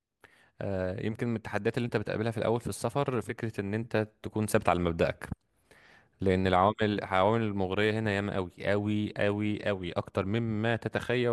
آه، يمكن من التحديات اللي انت بتقابلها في الاول في السفر فكره ان انت تكون ثابت على مبدأك لان العوامل العوامل المغريه هنا ياما قوي قوي قوي قوي اكتر مما تتخيل